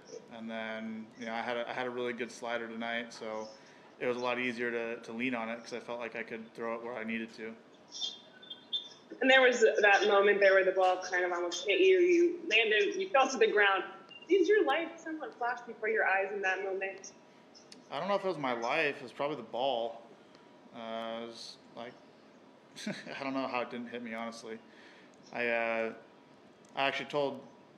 And then, you know, I had a, I had a really good slider tonight, so it was a lot easier to, to lean on it because I felt like I could throw it where I needed to. And there was that moment there where the ball kind of almost hit you. You landed, you fell to the ground did your life somewhat flash before your eyes in that moment? I don't know if it was my life. It was probably the ball. Uh, it was like I don't know how it didn't hit me honestly. I uh, I actually told